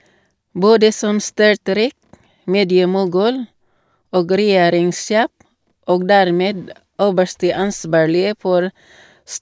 Både som styrtrik mediemogul og regjeringssjef, og dermed øverste ansvarlige for